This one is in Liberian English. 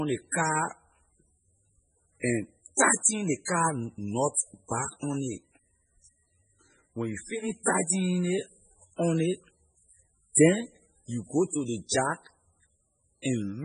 ley car and tighten ley car knot back on it when you finish tighten it on it then you go to ley jack and